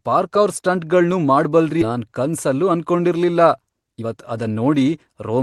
parkour ಸ್ಟಂಟ್ಗಳ್ನೂ ಮಾಡ್ಬಲ್ರಿ ನಾನ್ ಕನ್ಸಲ್ಲೂ ಅನ್ಕೊಂಡಿರ್ಲಿಲ್ಲ, ಇವತ್ ಅದನ್ನೋಡಿ